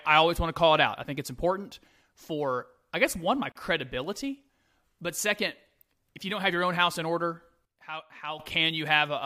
I always want to call it out. I think it's important for, I guess, one, my credibility, but second, if you don't have your own house in order, how, how can you have a,